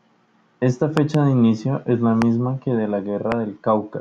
Esta fecha de inicio es la misma que de la guerra del Cáucaso.